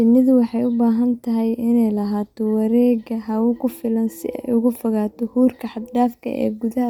Shinnidu waxay u baahan tahay inay lahaato wareegga hawo ku filan si ay uga fogaato huurka xad dhaafka ah ee gudaha